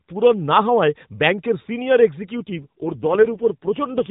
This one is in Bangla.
পূরণ না হওয়ায় ব্যাঙ্কের সিনিয়র এক্সিকিউটিভ ওর দলের ওপর প্রচণ্ড